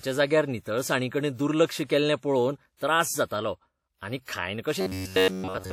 जाग्यार नितळसाणीकडेन दुर्लक्ष केल्लें पळोवन त्रास जातालो आनी खायन कशें दिसलेंच ना म्हाका थंय.